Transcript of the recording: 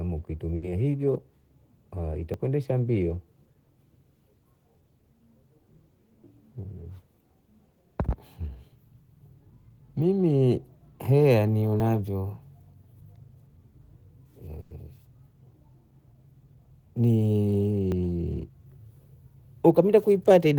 kama ukiitumia hivyo itakuendesha mbio, mimi hea niionavyo ni ukabinda kuipata ida